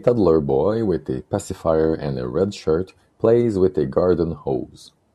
toddler boy with a pacifier and a red shirt plays with a garden hose.